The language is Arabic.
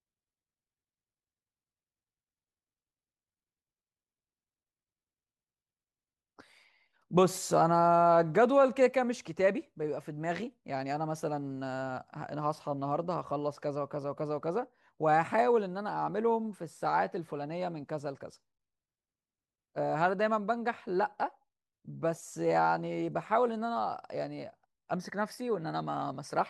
بص انا الجدول كده كده مش كتابي بيبقى في دماغي يعني انا مثلا آه، انا هصحى النهارده هخلص كذا وكذا وكذا وكذا وهحاول ان انا اعملهم في الساعات الفلانيه من كذا لكذا آه، هل دايما بنجح لا بس يعني بحاول ان انا يعني امسك نفسي وان انا ما مسرحش